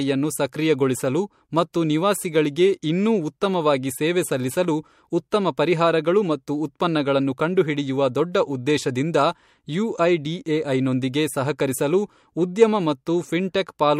ಸಕ್ರಿಯಗೊಳಿಸಲು ಮತ್ತು ನಿವಾಸಿಗಳಿಗೆ ಇನ್ನೂ ಉತ್ತಮವಾಗಿ ಸೇವೆ ಸಲ್ಲಿಸಲು ಉತ್ತಮ ಪರಿಹಾರಗಳು ಮತ್ತು ಉತ್ಪನ್ನಗಳನ್ನು ಕಂಡುಹಿಡಿಯುವ ದೊಡ್ಡ ಉದ್ದೇಶದಿಂದ ಯುಐಡಿಎಐನೊಂದಿಗೆ ಸಹಕರಿಸಲು ಉದ್ಯಮ ಮತ್ತು ಫಿನ್ಟೆಕ್